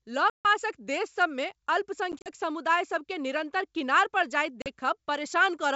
लग पासक देश सब मे अल्पसंख्यक समुदाय सभ केँ निरन्तर किनार पर जाइत देखब परेशान